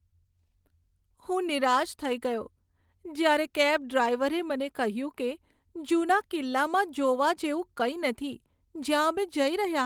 હું નિરાશ થઈ ગયો જ્યારે કેબ ડ્રાઈવરે મને કહ્યું કે જૂના કિલ્લામાં જોવા જેવું કંઈ નથી, જ્યાં અમે જઈ રહ્યા